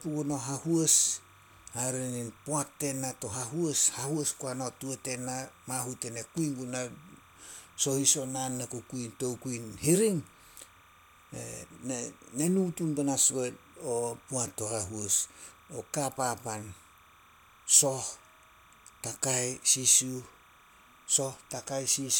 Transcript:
puguna hahois, hare nin poat tena to hahois, hahois guana tuo tena mahut ena kui gunai, sohis o naan na ku kui in tokui hiring, ne nu tun panas guo poat to hahois. O ka papan, soh, takai, sisiuh- soh, takai, sisiuh